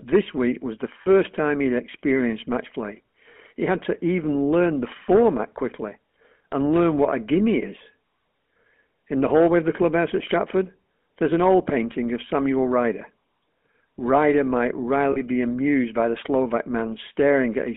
this week was the first time he'd experienced match play. He had to even learn the format quickly and learn what a gimme is. In the hallway of the clubhouse at Stratford, there's an old painting of Samuel Ryder. Ryder might wryly be amused by the Slovak man staring at his